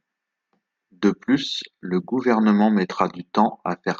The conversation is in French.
De plus, le Gouvernement mettra du temps à faire